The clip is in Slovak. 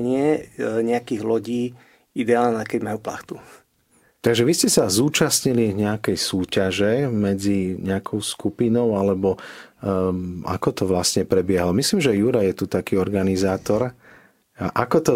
e, nejakých lodí, ideálne, keď majú plachtu. Takže vy ste sa zúčastnili nejakej súťaže medzi nejakou skupinou, alebo um, ako to vlastne prebiehalo? Myslím, že Jura je tu taký organizátor. A ako, to